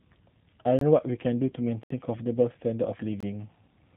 I don't know what we can do to maintain comfortable standard of living